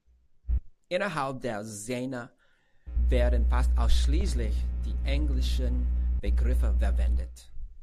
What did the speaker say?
Innerhalb der Szene werden fast ausschließlich die englischen Begriffe verwendet.